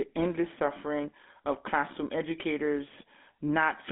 the endless suffering of classroom educators not feeling